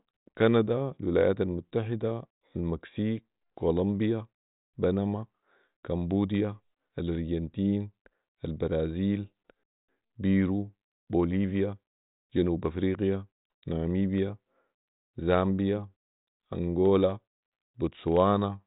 كندا ، الولايات المتحده ،المكسيك ،كولمبيا، بنما كمبوديا ،الارجنتين ،البرازيل ،بيرو، بوليفيا ،جنوب افرقيا، ناميبيا ،زامبيا ،انجولا ،بوتسوانا